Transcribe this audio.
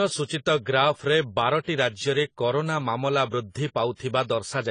ସୂଚିତ ଗ୍ରାଫ୍‌ରେ ବାରଟି ରାଜ୍ୟରେ କରୋନା ମାମଲା ବୃୃଦ୍ଧି ପାଉଥିବା ଦର୍ଶାଯାଇଛି